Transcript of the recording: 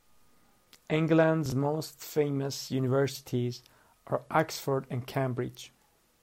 England’s most famous universities are Oxford and Cambridge